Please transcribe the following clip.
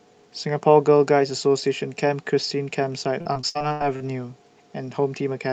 Singapore Girl Guides Association Camp Christine Campsite Angsana Avenue and Home Team